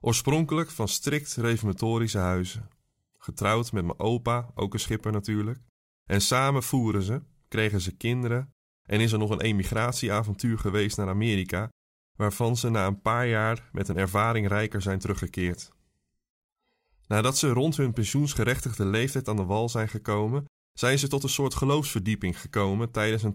oorspronkelijk van strikt reformatorische huizen. Getrouwd met mijn opa, ook een schipper natuurlijk. En samen voeren ze, kregen ze kinderen en is er nog een emigratieavontuur geweest naar Amerika, waarvan ze na een paar jaar met een ervaring rijker zijn teruggekeerd. Nadat ze rond hun pensioensgerechtigde leeftijd aan de wal zijn gekomen, zijn ze tot een soort geloofsverdieping gekomen tijdens een